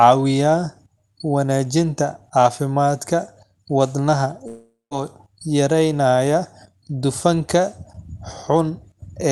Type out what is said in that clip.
caawiyaa wanaajinta caafimaadka wadnaha yareynaya dufanka xun